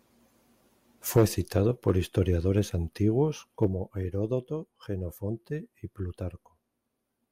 Fue citado por historiadores antiguos, como Heródoto, Jenofonte y Plutarco.